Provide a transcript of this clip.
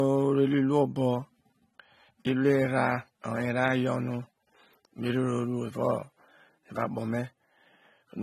ore lu iruo obo iruo era o era yọ no no mere ro ru evao akpo me, no